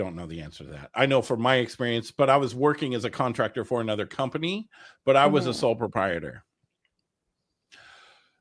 don't know the answer to that. I know from my experience, but I was working as a contractor for another company, but I was mm-hmm. a sole proprietor.